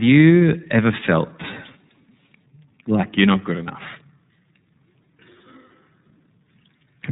you ever felt like you're not good enough? Have